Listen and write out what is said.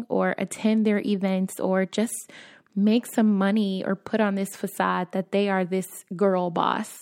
or attend their events or just make some money or put on this facade that they are this girl boss.